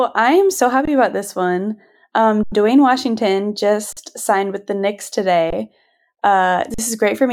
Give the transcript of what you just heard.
I am so happy about this one. Um, Duane Washington just signed with the Knicks today. Uh, this is great for